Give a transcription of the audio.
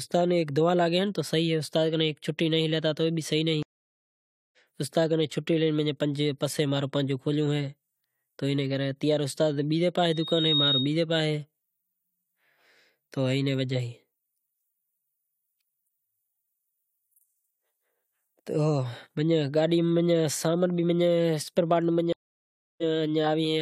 ایک دعا لاگے تو صحیح اے، استاد سعں چھوٹی لے پچھے میں مانجو کھولیو اہے استاد نو دکان بیزے پاہے اے مانجو بیزے پاہے ہے تو اینی وجہ ہے۔ تو ماناں گاڈی اسپیئر پارٹ ڈینڑ لینڑ آوی